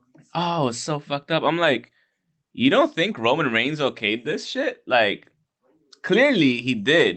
Oh, it's so fucked up. I'm like, you don't think Roman Reigns okayed this shit? Like, clearly he did.